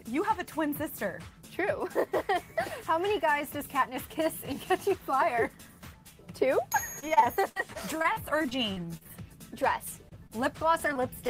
You have a twin sister. True. How many guys does Katniss kiss in Catching Fire? Two? Yes. Dress or jeans? Dress. Lip gloss or lipstick?